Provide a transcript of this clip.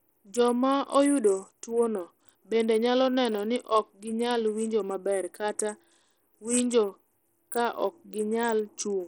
"Joma oyudo tuwono bende nyalo neno ni ok ginyal winjo maber kata winjo ka ok ginyal chung’